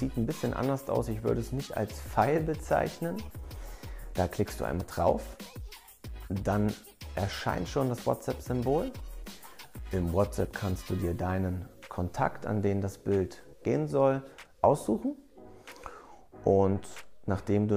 sieht ein bisschen anders aus. Ich würde es nicht als Pfeil bezeichnen. Da klickst du einmal drauf. Dann erscheint schon das WhatsApp-Symbol. Im WhatsApp kannst du dir deinen Kontakt, an den das Bild gehen soll, aussuchen. Und nachdem du